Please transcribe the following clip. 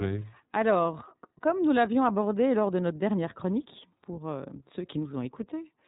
Alors, comme nous l'avions abordé lors de notre dernière chronique, pour ceux qui nous ont écoutés,